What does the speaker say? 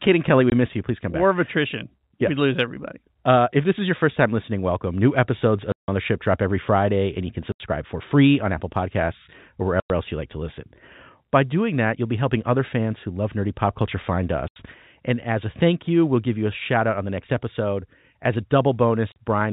kidding, Kelly. We miss you. Please come back. War of attrition. Yeah. We'd lose everybody. Uh, if this is your first time listening, welcome. New episodes of Mothership drop every Friday, and you can subscribe for free on Apple Podcasts or wherever else you like to listen. By doing that, you'll be helping other fans who love nerdy pop culture find us. And as a thank you, we'll give you a shout out on the next episode. As a double bonus, Brian